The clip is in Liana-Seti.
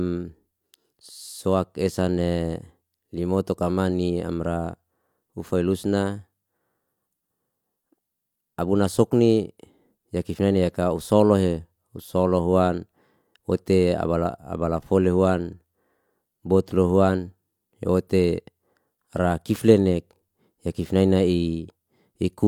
soak esan e limoto kamani amra ufai lusna abuna sukni yakif nei yaka usolo he usolo huan ote abala abala fole huan botlo huan ote rakiflen nek yakif neina i